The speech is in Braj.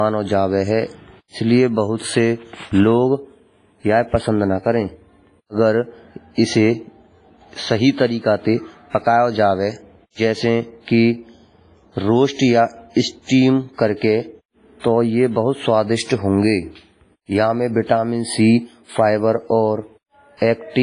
मानो जावे है। इसलिए बहुत से लोग यह पसंद न करें। अगर इसे सही तरीके ते पकायो जावे। जैसे के रोस्ट या स्टीम करके तो यह बहुत स्वादिष्ट होंगे। या में विटामिन सी, फाइबर और एंटी